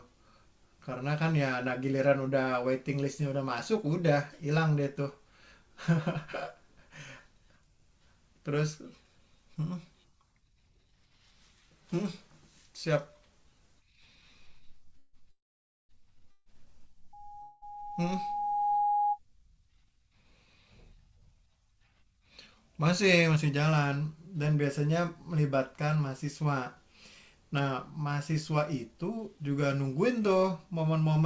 karena kan ya nah giliran udah waiting listnya udah masuk udah hilang deh tuh terus siap Hmm, masih masih jalan dan biasanya melibatkan mahasiswa Nah, mahasiswa itu juga nungguin tuh momen-momen